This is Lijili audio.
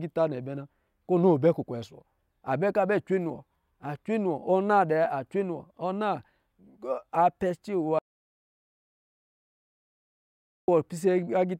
agita nnɛ bɛ na kɔ̄ wɔ ninoɔ bɛ kukwe nsɔ̄ wɔ a bɛ kɔ̄ abɛ cwe niwɔ, a cwe niwɔ ɔ na dɛɛ a cwe niwɔ, ɔ na a pɛ i iwɔ pisɛ agita